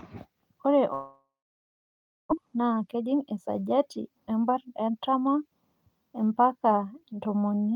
ore naa kejing esajata e artama ampak ntomoni